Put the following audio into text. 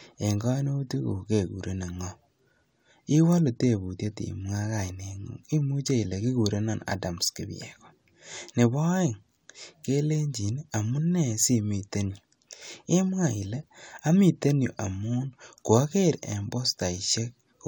en koinutikuk kekurenin ng'oo, iwolu tebutiet imwaa kaineng'ung, imuche ilee kikurenin Adams kipyegon, nebo oeng kelenchin amunee simiten yuu, imwaa ilee amiten yuu amun kwoker en postaishek ko